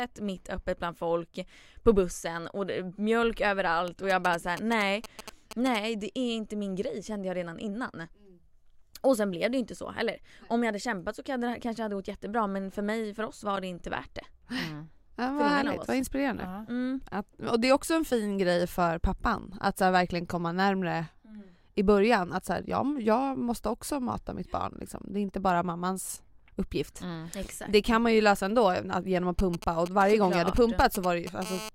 mitt öppet bland folk på bussen och det, mjölk överallt och jag bara såhär, nej, nej det är inte min grej kände jag redan innan. Och sen blev det ju inte så heller. Om jag hade kämpat så kanske det hade gått jättebra men för mig, för oss var det inte värt det. Mm. Ja, vad härligt, vad inspirerande. Ja. Mm. Att, och det är också en fin grej för pappan att så här, verkligen komma närmre mm. i början. Att så här, ja, jag måste också mata mitt barn. Liksom. Det är inte bara mammans uppgift. Mm. Det kan man ju lösa ändå genom att pumpa och varje Såklart. gång jag hade pumpat så var det ju, alltså,